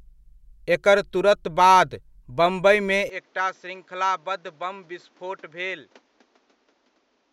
एकर तुरत बाद बम्बइमे एकटा शृङ्खलाबद्ध बम विस्फोट भेल।